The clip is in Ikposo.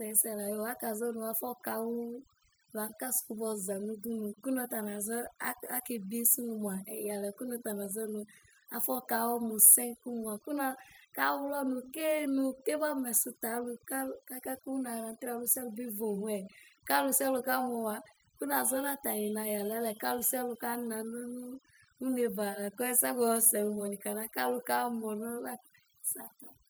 ayɛsɛ leɔ; akɛgɔnɛ afɔkanɛ vakɛsɛ kubɔga mudumu, kun mata naɖɛ ak akekiesu numua ɛyala kunsta naɖɔnɛ afɔkanɛ mu sɛyɛ moa, kuna, kawɔ nu kɛɛ nu kɛ ba nanɛɖuta abus kaka kun nanitɛ aluʃialu bɛɛrɔwɔɛ, kaluʃialu kana, kunɛzɛ natani nayala las kaluʃialɛ kan nanmu nnɛva, kɛsɛ agbɔsɛ numɔli kana kalu kaamɔnɔ la saka.